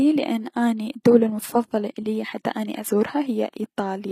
لأن اني الدولة المفضلة لدي حتى اني ازورها هي ايطاليا.